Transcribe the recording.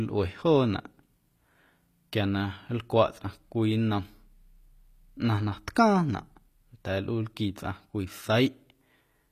quiwilꞌue joonaꞌ quia na nlcwaꞌ tsꞌaⁿ cwii nnom ꞌnaⁿ na tcaaⁿnaꞌ nnda̱a̱ nlꞌuu nlquii sꞌaⁿ cwii seiꞌ,